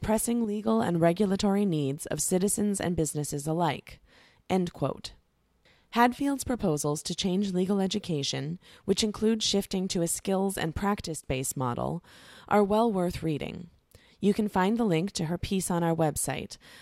pressing legal and regulatory needs of citizens and businesses alike. End quote. Hadfield's proposals to change legal education, which include shifting to a skills and practice based model, are well worth reading. You can find the link to her piece on our website,